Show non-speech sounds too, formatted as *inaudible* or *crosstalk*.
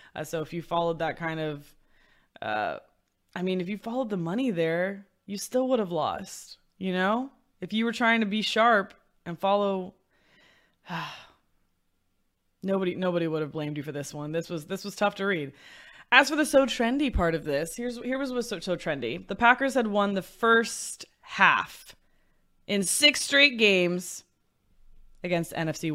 Uh, so if you followed that kind of uh, I mean, if you followed the money there, you still would have lost, you know? If you were trying to be sharp and follow *sighs* Nobody nobody would have blamed you for this one. This was this was tough to read. As for the so trendy part of this, here's here was what's so, so trendy. The Packers had won the first half in six straight games against NFC